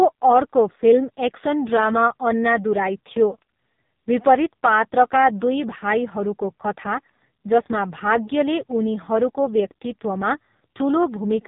अर्को film action drama Annadurai थियो, विपरीत पात्रका दुई भाइहरूको कथा जसमा भाग्यले उनीहरूको व्यक्तित्वमा ठुलो भूमिका